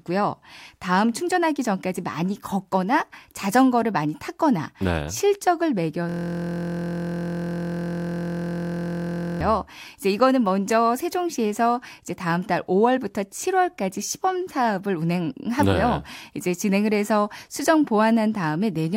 있고요. 다음 충전하기 전까지 많이 걷거나 자전거를 많이 탔거나 네. 실적을 매겨서 방식이에요. 음. 이제 이거는 먼저 세종시에서 이제 다음 달 5월부터 7월까지 시범 사업을 운행하고요. 네. 이제 진행을 해서 수정 보완한 다음에 내년